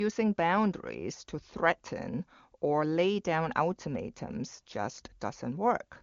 using boundaries to threaten or lay down ultimatums just doesn't work.